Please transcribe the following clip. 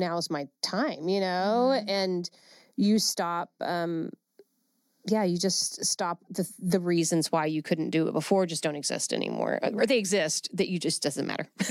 now is my time, you know? Mm-hmm. And you stop, um, yeah, you just stop the the reasons why you couldn't do it before just don't exist anymore, or they exist that you just doesn't matter.